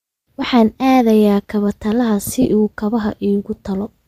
Waxaan aadayaa kaba talaha si uu kabaha iigu tolo